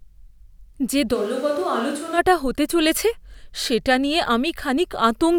যে দলগত আলোচনাটা হতে চলেছে সেটা নিয়ে আমি খানিক আতঙ্কে